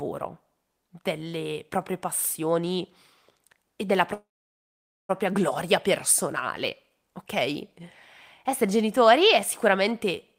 lavoro, delle proprie passioni e della propria gloria personale, ok? Essere genitori è sicuramente